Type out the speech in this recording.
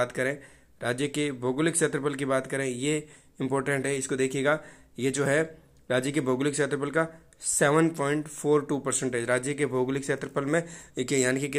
बात करें राज्य के भौगोलिक क्षेत्रफल की बात करें ये इंपॉर्टेंट है इसको देखिएगा ये जो है राज्य के भौगोलिक क्षेत्रफल का seven point four two percentage राज्य के भौगोलिक क्षेत्रफल में देखिए यानी कि